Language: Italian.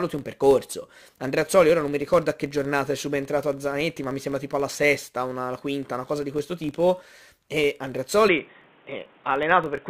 valuti un percorso. Andrea Zoli ora non mi ricordo a che giornata è subentrato a Zanetti, ma mi sembra tipo alla sesta, una, alla quinta, una cosa di questo tipo. E Andrea Zoli ha allenato per